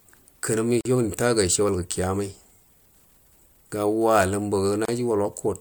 kunum kunum yawuni taga ishe wal gəke amair gawalu mbaga naji wal wako